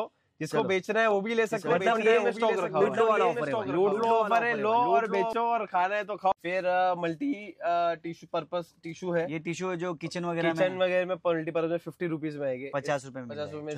हो जिसको बेच रहे हैं वो भी ले सकते हैं मतलब ये में स्टॉक रखा लूट लो वाला ऑफर है भाई लूट लो ऑफर है लो और बेचो और खाना है तो खाओ फिर मल्टी टिश्यू पर्पस टिश्यू है ये टिश्यू है जो किचन वगैरह किचन वगैरह में मल्टी पर्पज फिफ्टी रुपीज में आएगी पचास रुपए में पचास रुपए